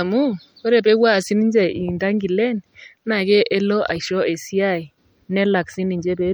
amu ore pepuo aas sininche intankilen naa kelo aisho esiai nelak sininche